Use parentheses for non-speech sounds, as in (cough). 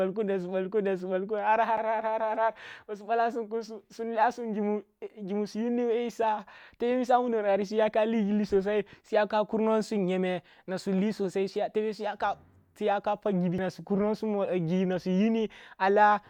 balkun, nasu ъalkun na su balkun har-har-har,-har bo su balasum kun su, su leasum gimu su yuni wo yi sa tebe misa udo nari, suyaka ligilli sosai suyaka kur nwon su niyeme na su lisosai, tebe suya ka kur gi bike, na su kur wo su (unintelligible) gi bike na su yunni alah